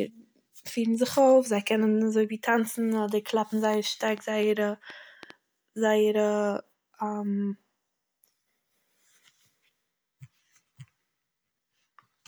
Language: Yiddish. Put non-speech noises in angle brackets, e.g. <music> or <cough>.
פירן זיך אויף זיי קענען אזוי ווי טאנצען אדער קלאפן זייער שטארק זייערע <hesitation> זייערע <hesitation>